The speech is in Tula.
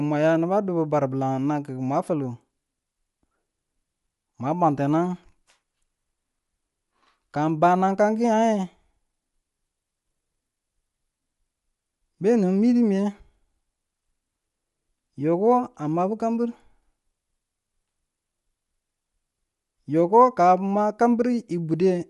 mwa yang nibu barbilang nan dudu mwan fulu, mun mwan tengang kan banakangliyang benu midu miye, yeko a mabu kambir, yeko ka ma kambiru budde